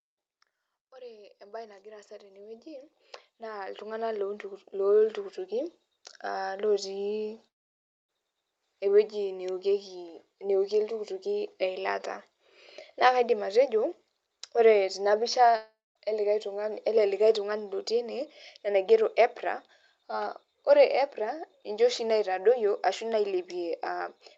Ore ebae nagira aasa tenewueji, naa iltung'anak loltukituki, ah lotii ewueji neokieki neokie iltukituki eilata. Na kaidim atejo, ore tenapisha ele likae tung'ani lotii ene, ina naigero Epra, na ore Epra, ninche oshi naitadoyio ashu nailepie